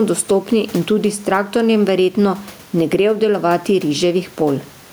dostopni in tudi s traktorjem verjetno ne gre obdelovati riževih polj.